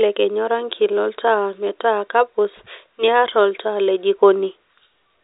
belekenya orangi lontaa metaa kapuz niar olntaa le jikoni